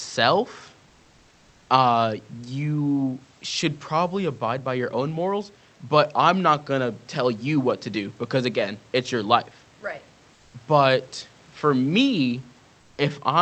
yourself, uh, you should probably abide by your own morals. But I'm not gonna tell you what to do because again, it's your life. Right. But for me, if I'm